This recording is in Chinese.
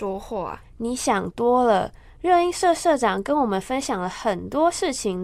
说话。你想多了，热音社社长跟我们分享了很多事情